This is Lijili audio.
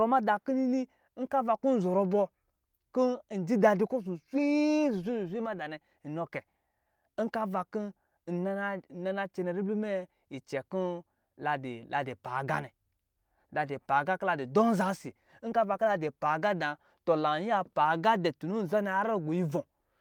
kɔ ndɔ ji dadi kɔ mada nɔ kɔ nkɔ avan kɔ nna cɛna ribli mɛ icɛn kɔ ladi paaqa nɛ la dɔ paqa kɔ ladɔ dɔ aza si rupa aqa da tɔ lapa qa tunu nzanɛ har gɔ ivɔ